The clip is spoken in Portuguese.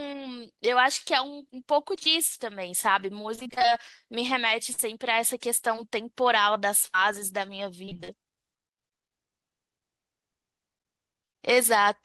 eu acho que é um, um pouco disso também, sabe? Música. Me remete sempre a essa questão temporal das fases da minha vida. Exato.